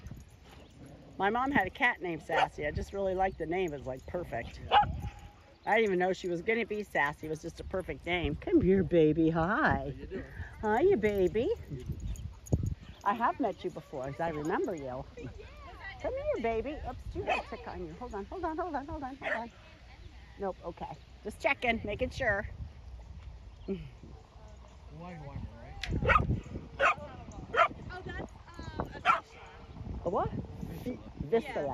My mom had a cat named Sassy. I just really liked the name. It was like perfect. Yeah. I didn't even know she was going to be Sassy. It was just a perfect name. Come here, baby. Hi. How you doing? Hi, you baby. I have met you before because I remember you. Come here, baby. Oops, you got tick on you. Hold on, hold on, hold on, hold on, hold on. Nope, okay. Just checking, making sure. One warmer, right? Oh, that's um, a A what? Vizsla.